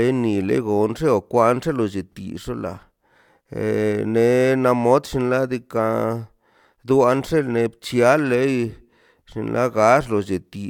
leni lego xo wa xelo de tix xola ne na mot xinladika dua xen net kian lei xinla gallo de